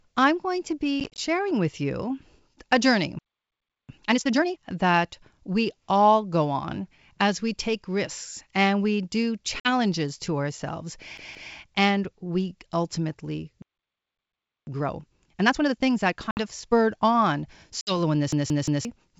I'm going to be sharing with you a journey. And it's the journey that we all go on as we take risks and we do challenges to ourselves and we ultimately grow. And that's one of the things that kind of spurred on Solo in the City